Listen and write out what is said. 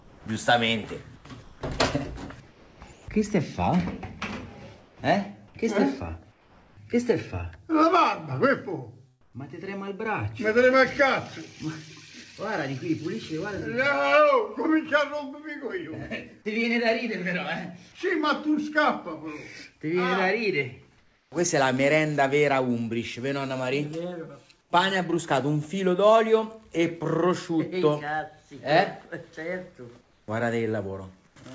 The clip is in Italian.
Giustamente. Che stai a fa? Eh? Che stai eh? fa? Che stai a fa? La barba, questo! Ma ti trema il braccio. Mi trema il cazzo. Ma... Guarda di qui, pulisci, guarda. No, comincia a rompermi con io. Eh, ti viene da ridere però, eh. Sì, ma tu scappa però. Ti viene ah. da ridere. Questa è la merenda vera Umbrish, vero Anna Maria? Vero. Pane abbruscato, un filo d'olio e prosciutto. Ehi, cazzi, eh? certo. Guardate che lavoro.